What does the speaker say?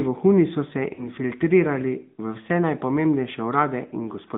vohuni so se infiltrirali v vse najpomembnejše urade in